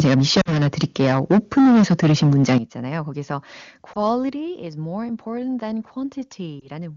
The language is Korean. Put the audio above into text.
제가 미션 하나 드릴게요. 오프닝에서 들으신 문장 있잖아요. 거기서 quality is more important than quantity 라는